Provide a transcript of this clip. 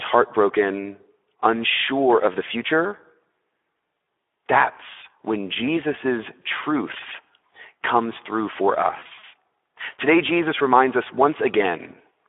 heartbroken, unsure of the future, that's when Jesus' truth comes through for us. Today, Jesus reminds us once again